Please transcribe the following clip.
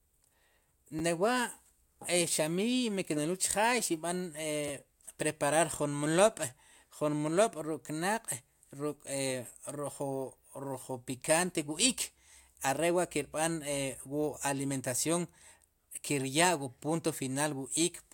Re wa xamiiy mi kineluul chjaay kiq b'an preparar jun nmlob' mlob' ruk' knaq' ruk' ruju, ruju pikaant jun iik are'wa' kirb'an wu alimentación kiryaa wu rpunto final wu iik